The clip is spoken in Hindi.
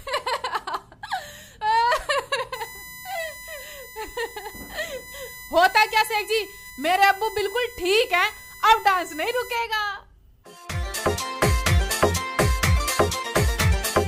होता क्या शेख जी मेरे अब्बू बिल्कुल ठीक है अब डांस नहीं रुकेगा